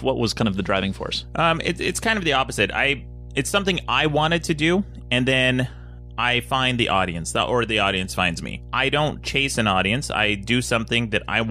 What was kind of the driving force? Um, it, it's kind of the opposite. I it's something I wanted to do, and then I find the audience, or the audience finds me. I don't chase an audience. I do something that I